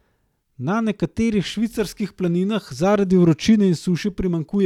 Na nekaterih švicarskih planinah zaradi vročine in suše primanjkuje